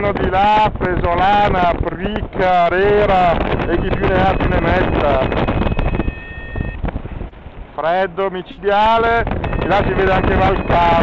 di là, Fesolana, Pricca, Rera e chi più ne ha più ne metta. Freddo micidiale, di là si vede anche Valcava,